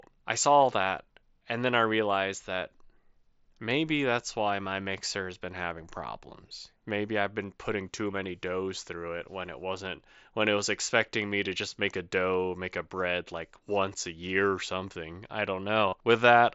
I saw that. And then I realized that Maybe that's why my mixer has been having problems. Maybe I've been putting too many doughs through it when it wasn't when it was expecting me to just make a dough, make a bread like once a year or something. I don't know. With that,